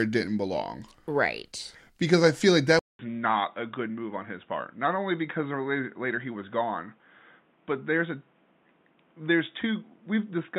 it didn't belong. Right. Because I feel like that was not a good move on his part. Not only because later he was gone, but there's a there's two we've discussed